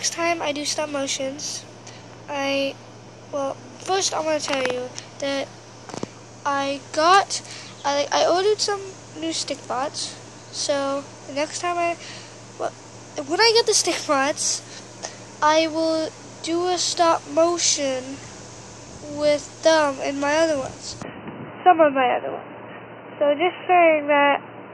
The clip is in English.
time I do stop motions, I, well, first I want to tell you that I got, I, I ordered some new stick bots. So, the next time I, well, when I get the stick bots, I will do a stop motion with them and my other ones. Some of my other ones. So just saying that